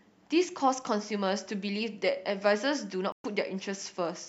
this caused consumers to believe that advisers do not put their interest first